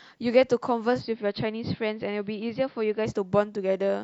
you get to converse with your Chinese friends and it will be for you guys to bond together